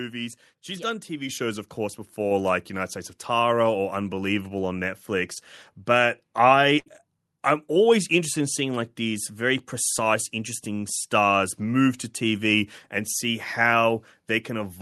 movies. She's yep. done TV shows, of course, before, like United States of Tara or Unbelievable on Netflix. But I I'm always interested in seeing like these very precise, interesting stars move to TV and see how they can